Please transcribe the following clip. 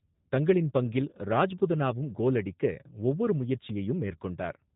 தங்களின் பங்கில், ராஜ்புதனாவும் கோல் அடிக்க ஒவ்வொரு முயற்சியையும் மேற்கொண்டார்.